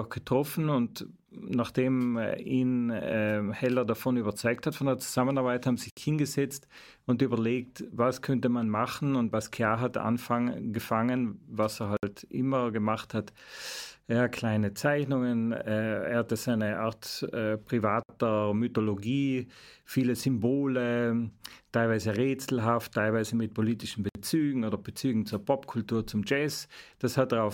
getroffen und nachdem äh, ihn äh, Heller davon überzeugt hat von der Zusammenarbeit, haben sich hingesetzt und überlegt, was könnte man machen und Basquiat hat angefangen, was er halt immer gemacht hat. Ja, kleine Zeichnungen, äh, er hatte seine Art äh, privater Mythologie, viele Symbole, teilweise rätselhaft, teilweise mit politischen Bezügen oder Bezügen zur Popkultur, zum Jazz. Das hat er